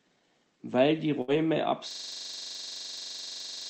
Weil die Räume absolut